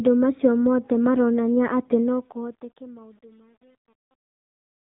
macio mothe maronania atĩ no kũhoteke maũndũ ma gĩũteti macanjamũke